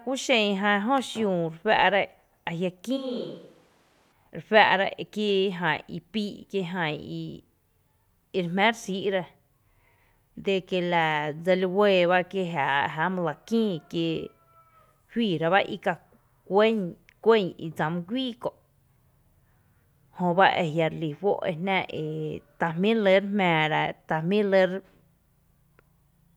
kú xen jan jö xiüü ere juⱥⱥ ra ajia’ kïï re juⱥⱥ’ra kí jan i pii’ kí jan ire jmⱥ’ re xíí’ra de que ladseli ‘uɇɇ bá jää my la kïï kí juiira bá ika kuɇn kuɇn i dsa mý guíi kö’ jöba ejia’ relí juó’ e jná ta jmí’ re lɇ re jmⱥⱥra re